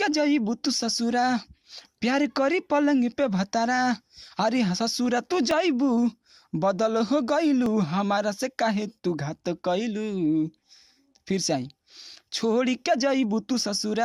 जाई बुतु ससुरा प्यार करी पलंग पे भतारा अरे हाँ ससुरा तू जाइबू बदल हो गईलू हमारा से काहे तू घात कैलू फिर से आई छोड़ी क्या जाइबू तू ससुरा